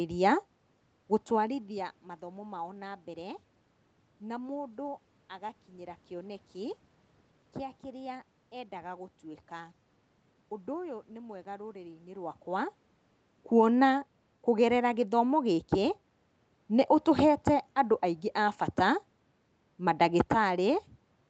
gũtwarithia mathomo mao na mbere na mũndũ agakinyĩra kĩoneki gĩa kĩrĩa endaga gũtuĩka. Ũndũ ũyũ nĩ mwega rũrĩrĩ-inĩ rwakwa kuona kũgerera gĩthomo gĩkĩ nĩũtũhete andũ aingĩ a bata mandagĩtarĩ,